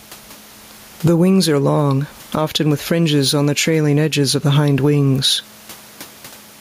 The wings are long, often with fringes on the trailing edges of the hindwings.